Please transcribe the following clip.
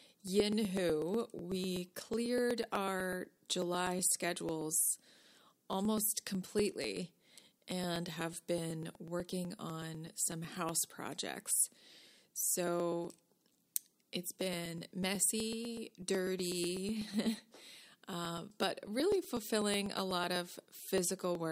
Yin Hoo. We cleared our July schedules almost completely and have been working on some house projects. So it's been messy, dirty, uh, but really fulfilling a lot of physical